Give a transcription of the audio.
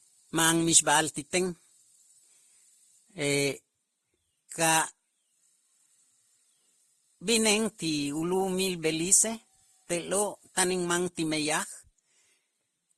ma'an mixb'a'al ti ten ka' b'ineen ti ulu'umil belize te'lo' tan inman ti meyaj